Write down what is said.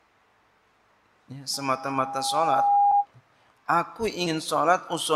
Ya, semata-mata salat. Aku ingin salat usolli